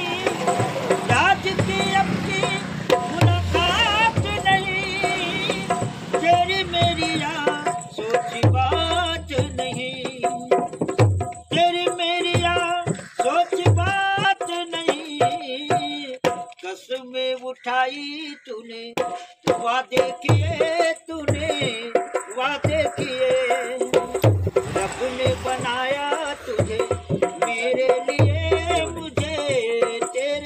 होश में उठाई तूने वादे किए तूने वादे किए रब ने बनाया तुझे मेरे लिए मुझे तेरे